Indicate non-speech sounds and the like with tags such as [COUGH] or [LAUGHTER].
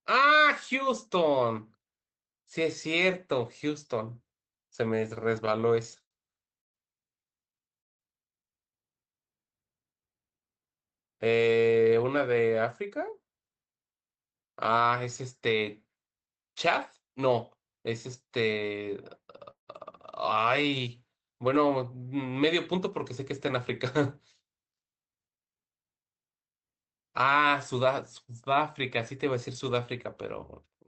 Ah, Houston. Sí, es cierto, Houston. Se me resbaló esa. Eh, una de África. Ah, es este. Chad. No, es este. ah, Ay. Bueno, medio punto porque sé que está en África. [LAUGHS] Ah, Sudá- Sudáfrica. Sí te iba a decir Sudáfrica, pero